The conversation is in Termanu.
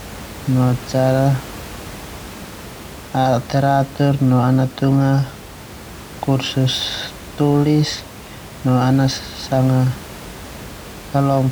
Menulis no teratur no ana tunga kursus menulis. no ana sanga grup